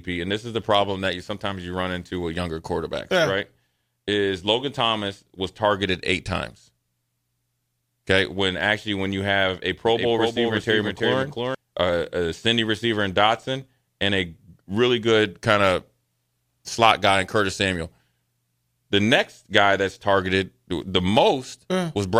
DP, and this is the problem that you sometimes you run into with younger quarterbacks, yeah. right? Is Logan Thomas was targeted eight times. Okay, when actually when you have a Pro Bowl receiver in Terry McLaurin, uh, a Cindy receiver in Dotson, and a really good kind of slot guy and Curtis Samuel. The next guy that's targeted the most mm. was